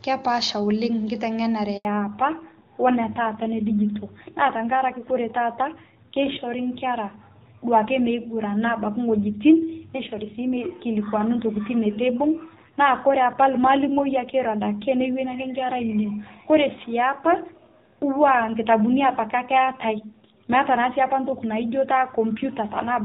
kepaasha oleng nkitengenare yaapa onataata edigitol naa tankarake kore taata keishorii duake nkera meigurana abaki nghojitin neishorii sii meikilikuana ntokitin netuu eibung naa kore apa lmaalimoi akee eiro adake newenii ake nkera ainining kore siapa kotuwaa nkitabuni apake ake eatai meata naa siapa ntoki naijo taa kompita tanaa